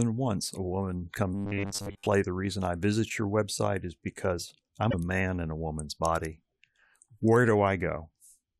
than once a woman come to me and say, "Clay, the reason I visit your website is because I'm a man in a woman's body. Where do I go?"